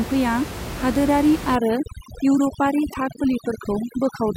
जाम्फैआ हादोरारि आरो एउर'पारि थाखुलिफोरखौ बोखावदों।